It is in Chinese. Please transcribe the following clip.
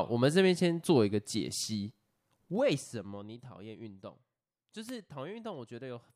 我们这边先做一个解析，为什么你讨厌运动？就是讨厌运动，我觉得有